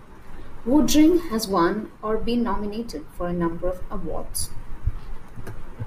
Woodring has won or been nominated for a number of awards.